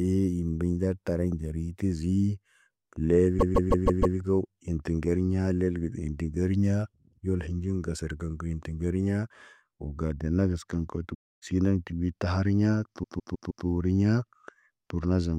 bee in mbiɲ dark tariɲ gari tizii. Kəlevi ko, in tiŋgeriɲa, lel gədə iɲtegeriɲa. Yol he nɟiŋg, gasər gaŋg yen tə ŋgeriɲa. Wo gadən nagas kaŋg kod tu gurusi, tinaŋg ti ɓi tahariɲa toriɲa Pur nazam